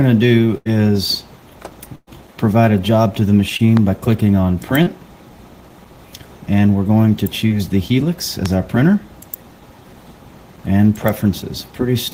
going to do is provide a job to the machine by clicking on print and we're going to choose the Helix as our printer and preferences. Pretty